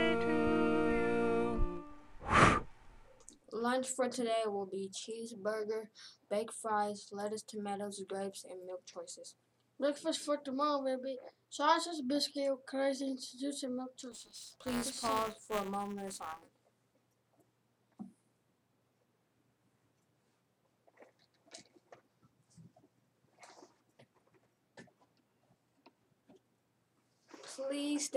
to you. Lunch for today will be cheeseburger, baked fries, lettuce, tomatoes, grapes, and milk choices. Breakfast for tomorrow will be sausage, biscuit, craisins, juice, and milk toast. Please eh, pause for a moment of silence. Please